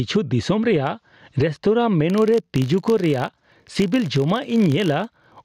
ᱠᱤᱪᱷᱩ ᱫᱤᱥᱚᱢ ᱨᱮᱭᱟᱜ ᱨᱮᱥᱛᱳᱨᱟ ᱢᱮᱱᱩᱨᱮ ᱛᱤᱡᱩ ᱠᱚ ᱨᱮᱭᱟᱜ ᱥᱤᱵᱤᱞ ᱡᱚᱢᱟᱜᱼᱤᱧ ᱧᱮᱞᱟ,